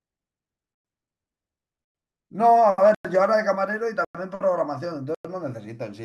No, a ver, yo ahora de camarero y también programación, entonces no necesito en sí